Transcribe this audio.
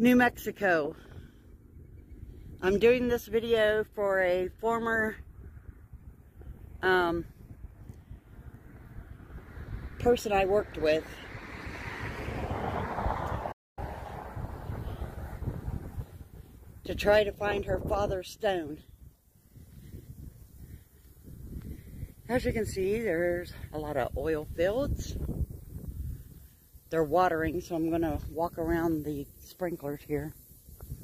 New Mexico. I'm doing this video for a former um, person I worked with. to try to find her father's stone. As you can see, there's a lot of oil fields. They're watering, so I'm going to walk around the sprinklers here.